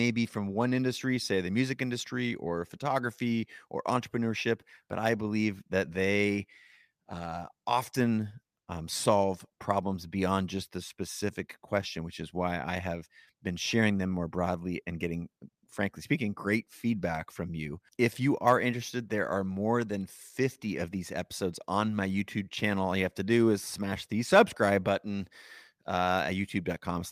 may be from one industry, say the music industry or photography or entrepreneurship, but I believe that they uh, often um, solve problems beyond just the specific question, which is why I have been sharing them more broadly and getting frankly speaking, great feedback from you. If you are interested, there are more than 50 of these episodes on my YouTube channel. All you have to do is smash the subscribe button uh, at youtube.com